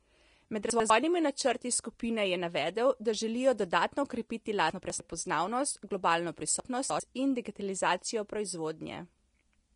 Med razvojnimi načrti skupine je navedel, da želijo dodatno okrepiti lastno prepoznavnost, globalno prisotnost in digitalizacijo proizvodnje.